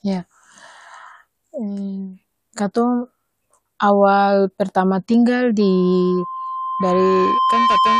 Y katong awal pertama tinggal di dari kan katong